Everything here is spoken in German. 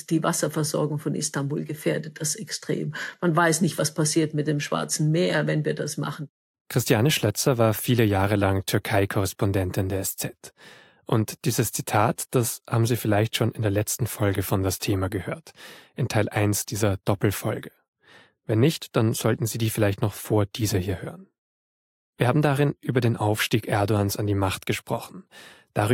die Wasserversorgung von Istanbul gefährdet das extrem. Man weiß nicht, was was passiert mit dem Schwarzen Meer, wenn wir das machen. Christiane Schlötzer war viele Jahre lang Türkei-Korrespondentin der SZ. Und dieses Zitat, das haben Sie vielleicht schon in der letzten Folge von das Thema gehört, in Teil 1 dieser Doppelfolge. Wenn nicht, dann sollten Sie die vielleicht noch vor dieser hier hören. Wir haben darin über den Aufstieg Erdogans an die Macht gesprochen,